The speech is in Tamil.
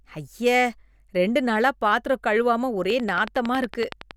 ஐய, ரெண்டு நாளா பாத்திரம் கழுவாமா ஒரே நாத்தமா இருக்கு.